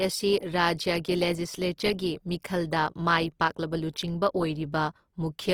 ꯑꯁꯤ ꯔꯥꯖ꯭ꯌꯒꯤ ꯂꯦꯖꯤꯁ꯭ꯂꯦꯆꯔꯒꯤ ꯃꯤꯈꯜꯗ ꯃꯥꯏ ꯄꯥꯛꯂꯕ ꯂꯨꯆꯤꯡꯕ ꯑꯣꯏꯔꯤꯕ ꯃꯨꯈ꯭ꯌ